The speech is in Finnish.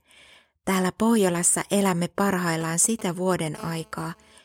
Täällä Pohjolassa elämme parhaillaan sitä vuoden aikaa,